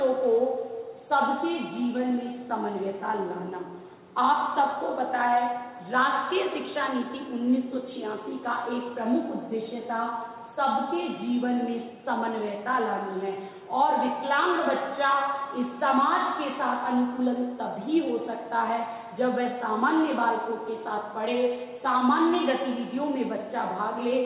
को सबके जीवन में समन्वयता लाना आप सबको पता है राष्ट्रीय शिक्षा नीति उन्नीस का एक प्रमुख उद्देश्य था सबके जीवन में समन्वयता लानी है और विकलांग बच्चा इस समाज के साथ अनुकूलन तभी हो सकता है जब वह सामान्य बालकों के साथ पढ़े सामान्य गतिविधियों में बच्चा भाग ले